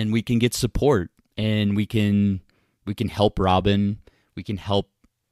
we can get support and we can we can help robin we can help